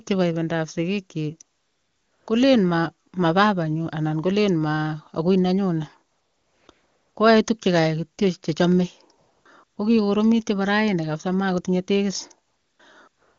chepo ipindaap sikiik chiik, kolen ma- ma papanyu ana kolen ma akui ne nyu, ko yae tuuk che kayai kityo, che chame, ko kikokoromiit che pa raini kapsa makotinye tekis, ko